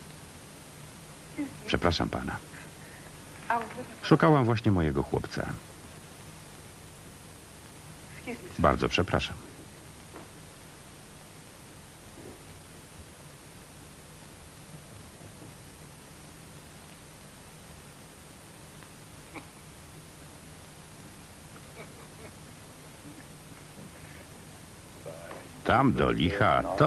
Przepraszam pana. Szukałam właśnie mojego chłopca. Bardzo przepraszam. Tam do licha to